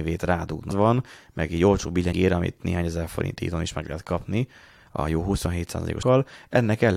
tévét rádugnak, van, meg egy olcsó billentyűzet egér, amit néhány ezer forint is meg lehet kapni, a jó 27%-os áfánkkal, ennek